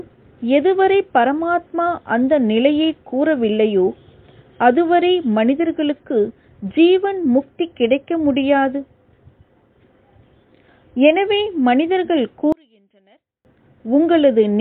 எதுவரை பரமாத்மா அந்த நிலையை கூறவில்லையோ அதுவரை மனிதர்களுக்கு ஜீவன் முக்தி கிடைக்க முடியாது எனவே மனிதர்கள் கூறுகின்றனர் உங்களது